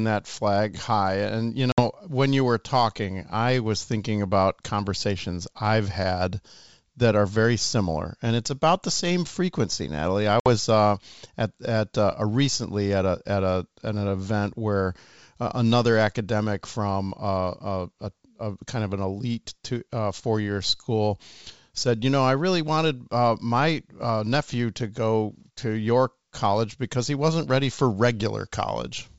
that flag high. And, you know, when you were talking, I was thinking about conversations I've had that are very similar. And it's about the same frequency, Natalie. I was uh, at, at uh, recently at, a, at, a, at an event where uh, another academic from uh, a, a, a, kind of an elite two, uh, four year school said, you know, I really wanted uh, my uh, nephew to go to York college because he wasn't ready for regular college.